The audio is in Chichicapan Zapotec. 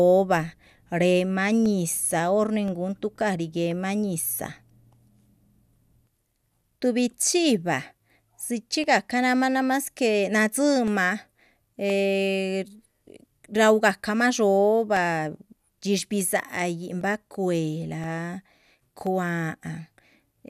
Chiva. Tuhbi chiva zi’chi gaca na’xma nado’ma rahwgacama llooba’ dxihlli biza’h bacwehla cwa’n